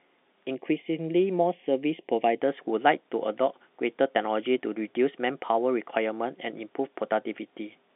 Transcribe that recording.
increasingly more service providers would like to adopt greater technology to reduce manpower requirement and improve productivity